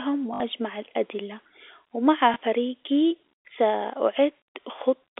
وأجمع الأدلة، ومع فريجي سأعد خطة